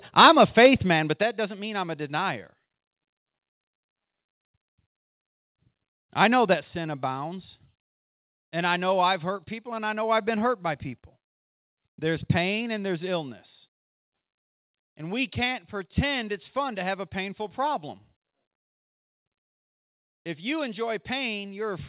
I'm a faith man, but that doesn't mean I'm a denier. I know that sin abounds, and I know I've hurt people, and I know I've been hurt by people. There's pain and there's illness. And we can't pretend it's fun to have a painful problem. If you enjoy pain, you're a